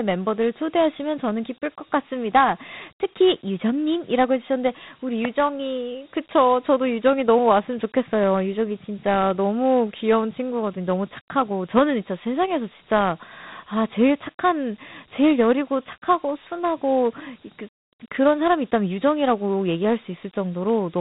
멤버들 초대하시면 해면 저는 기쁠 것 같습니다. 특히 유정님이라고 해주셨는데, 우리 유정이, 그쵸. 저도 유정이 너무 왔으면 좋겠어요. 유정이 진짜 너무 귀여운 친구거든요. 너무 착하고. 저는 진짜 세상에서 진짜, 아, 제일 착한, 제일 여리고 착하고 순하고, 그, 그런 사람이 있다면 유정이라고 얘기할 수 있을 정도로